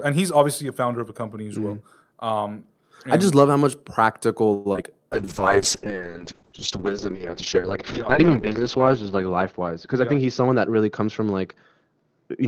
and he's obviously a founder of a company as well. Mm. Um, I just love how much practical like advice and just wisdom he had to share. Like yeah. not even business wise, just like life wise. Because I think he's someone that really comes from like you